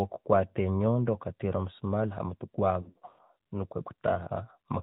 kukwata enjondo okateera omusumali hamuti gwagwaa nu'kwo okutaaha